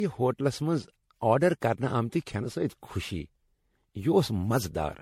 ہوٹلس منٛز آرڈر کرنہٕ آمتِہ کھینہٕ سۭتۍ خوشی۔ یِہ اوٚس مزٕدار۔